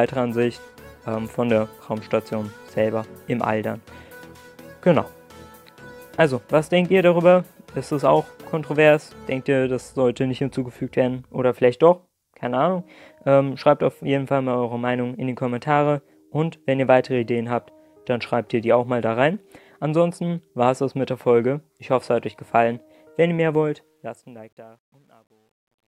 weitere Ansicht ähm, von der Raumstation selber im All dann. Genau. Also, was denkt ihr darüber? Ist es auch kontrovers? Denkt ihr, das sollte nicht hinzugefügt werden? Oder vielleicht doch? keine Ahnung. Ähm, schreibt auf jeden Fall mal eure Meinung in die Kommentare und wenn ihr weitere Ideen habt, dann schreibt ihr die auch mal da rein. Ansonsten war es das mit der Folge. Ich hoffe, es hat euch gefallen. Wenn ihr mehr wollt, lasst ein Like da und ein Abo, um